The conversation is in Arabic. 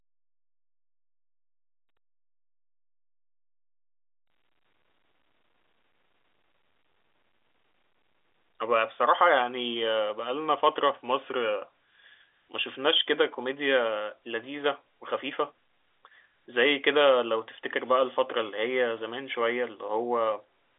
بقى بصراحة يعني آه، بقالنا فترة في مصر آه، ما شفناش كده كوميديا لذيذة وخفيفة زي كده لو تفتكر بقى الفترة اللي هي زمان شوية اللي هو